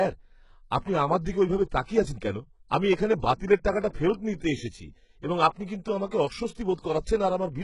Sir, আপনি আমার দিকে ওইভাবে তাকিয়ে আছেন কেন? আমি এখানে বাতিলের টাকাটা ফেরত নিতে এসেছি এবং আপনি কিন্তু আমাকে অস্বস্তি বোধ করাচ্ছেন আর আমার